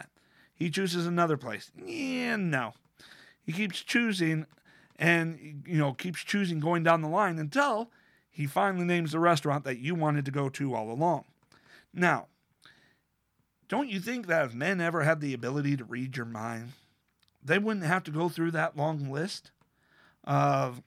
He chooses another place. Yeah, no. He keeps choosing and, you know, keeps choosing going down the line until he finally names the restaurant that you wanted to go to all along. Now, don't you think that if men ever had the ability to read your mind, they wouldn't have to go through that long list of,